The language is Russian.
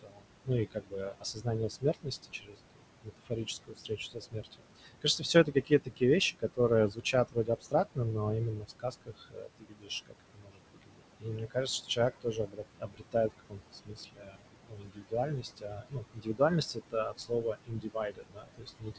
целом, ну и как бы осознание смертности через там, метафорическую встречу со смертью. Кажется, все это какие-то такие вещи, которые звучат вроде абстрактно, но именно в сказках ты видишь, как это может выглядеть. И мне кажется, что человек тоже обретает в каком-то смысле, ну, индивидуальность, а, ну, индивидуальность — это от слова individed, да, то есть неделимость,